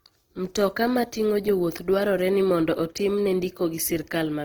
Mtoka mating'o jowuoth dwarore ni mondo otimne ndiko gi sirkal